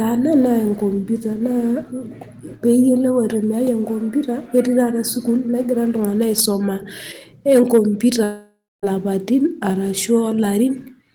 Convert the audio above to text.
taa ena naa computer naa pee eyiolou aitumiaa enkompyuta netieu enaa sukuul negira iltung'anak aisuma, ore enkompyuta olapaitin ashu ilarrin